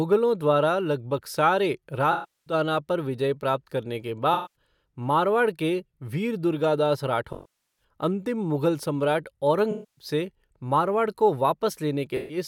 मुगलों द्वारा लगभग सारे राजपूताना पर विजय प्राप्त करने के बाद, मारवाड़ के वीर दुर्गादास राठौर अंतिम मुगल सम्राट औरंगज़ेब से मारवाड़ को वापस लेने के